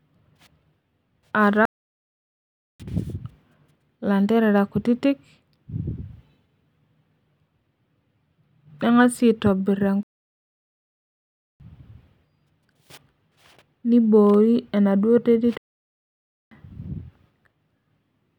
ataa landerera kutitik kengasai aitobir enkop niboori emaduo twrit